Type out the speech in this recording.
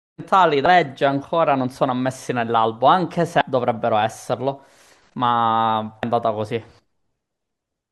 ambientali da legge ancora non sono ammessi nell'albo, anche se dovrebbero esserlo, ma è andata così.